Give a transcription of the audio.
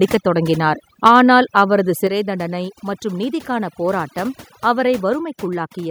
நடிக்கத் தொடங்கினார், ஆனால் அவரது சிறை தண்டனை மற்றும் நீதிக்கானப் போராட்டம் அவரை வறுமைக்குள்ளாக்கியது.